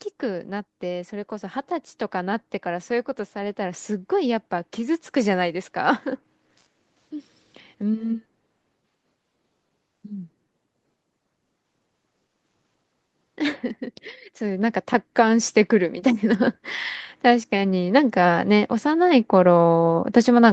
きくなって、それこそ二十歳とかなってからそういうことされたらすっごいやっぱ傷つくじゃないですか。うん。そういう、なんか達観してくるみたいな。確かになんかね、幼い頃、私もなん